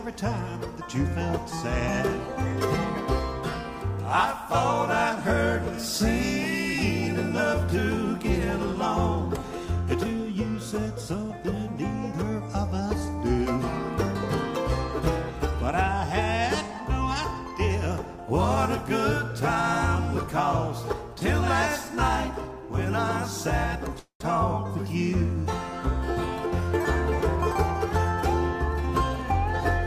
every time that you felt sad? I thought I heard and seen enough to get along. cause till last night when I sat and talked with you. Till